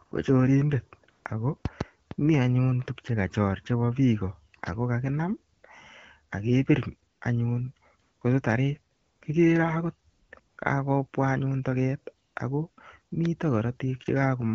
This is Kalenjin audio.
ko chorindet ako mi anyun tuguk che kachor chepo pika ako kakinam ak kepir anyun kototaret. Igere agot kakopwa anyun toget ako mita karatik che kakomang'